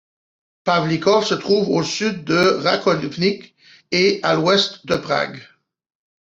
Pavlíkov se trouve à au sud de Rakovník et à à l'ouest de Prague.